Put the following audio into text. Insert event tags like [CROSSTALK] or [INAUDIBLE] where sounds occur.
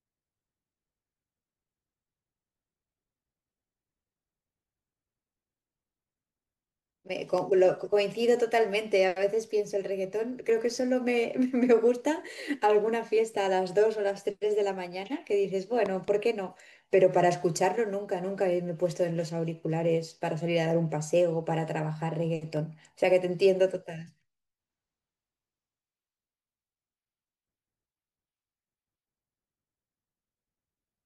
Me, co- lo- coincido totalmente. A veces pienso el reggaetón, creo que solo me, [LAUGHS] me gusta alguna fiesta a las 2 o las 3 de la mañana que dices, bueno, ¿por qué no? Pero para escucharlo nunca, nunca me he puesto en los auriculares para salir a dar un paseo, para trabajar reggaetón. O sea que te entiendo total.